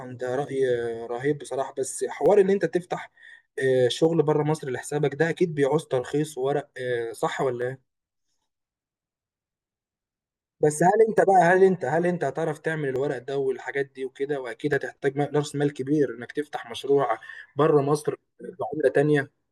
ده راي رهيب بصراحه بس حوار ان انت تفتح آه، شغل بره مصر لحسابك ده اكيد بيعوز ترخيص وورق آه، صح ولا ايه بس هل انت بقى هل انت هل انت هتعرف تعمل الورق ده والحاجات دي وكده واكيد هتحتاج م- راس مال كبير انك تفتح مشروع بره مصر بعمله تانية